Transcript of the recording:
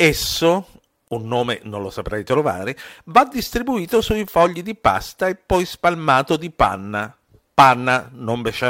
esso, un nome non lo saprei trovare, va distribuito sui fogli di pasta e poi spalmato di panna. Panna, non